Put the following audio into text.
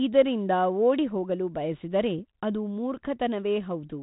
ಇದರಿಂದ ಓಡಿಹೊಗಲು ಬಯಸಿದರೆ ಅದು ಮೂರ್ಖತನವೇ ಹೌದು.